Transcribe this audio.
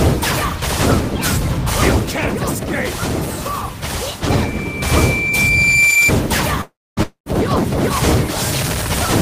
You can't escape!